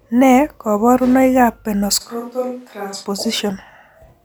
Nee kabarunoikab Penoscrotal transposition?